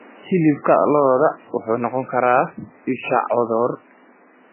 Hilibka lo'da wuxuu noqon karaa isha cudur.